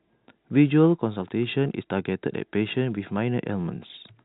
virtual consultation is targeted at patients with minor ailments